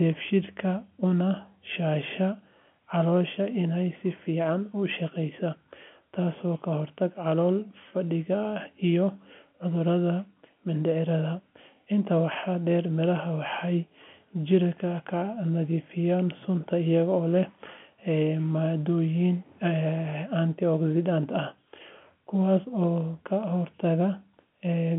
dheefshiidka una sahasha caloosha inay si fiican u shaqeyso, taasoo ka hortagta calool fadhiga iyo cudurrada mindhicirka. Intaa waxaa dheer, miraha waxay jirka ka nadiifiyaan sunta iyagoo leh maadooyin antioxidants ah, kuwaas oo ka hortaga